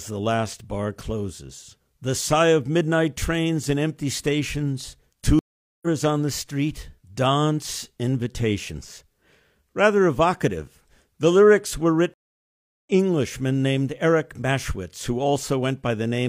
the last bar closes. The sigh of midnight trains in empty stations. Two lovers on the street. Dance invitations. Rather evocative. The lyrics were written Englishman named Eric Maschwitz, who also went by the name